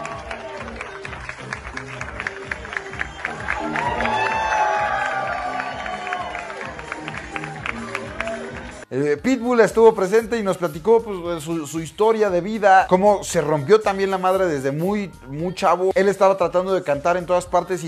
Eh, Pitbull estuvo presente y nos platicó pues, su, historia de vida, cómo se rompió también la madre desde muy, muy chavo. Él estaba tratando de cantar en todas partes y